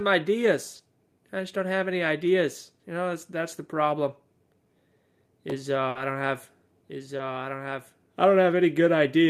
ideas. I just don't have any ideas. You know, that's that's the problem. Is uh, I don't have I don't have any good ideas.